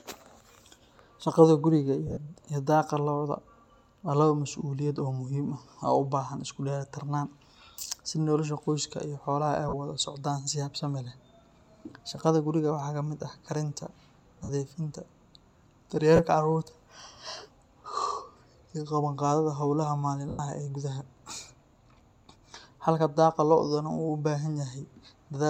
Shaqada guriga iyo daaqa lo’da waa laba masuuliyadood oo muhiim ah oo u baahan isku dheelitirnaan si nolosha qoyska iyo xoolaha ay u wada socdaan si habsami leh. Shaqada guriga waxaa ka mid ah karinta, nadiifinta, daryeelka carruurta, iyo qabanqaabada hawlaha maalinlaha ah ee gudaha, halka daaqa lo’duna uu u baahan yahay dadaal